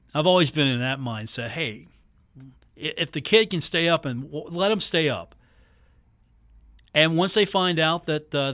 I've always been in that mindset. Hey, if the kid can stay up and let them stay up. And once they find out that uh,